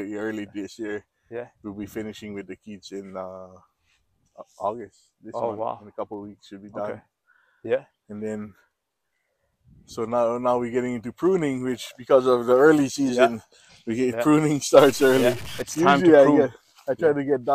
early this year, yeah. We'll be finishing with the Keitts in uh, August. This oh, month. wow. In a couple weeks, should be done. Okay. Yeah. And then, so now now we're getting into pruning, which because of the early season, yeah. we get, yeah. pruning starts early. Yeah. It's Usually time to I prune. Get, I try to get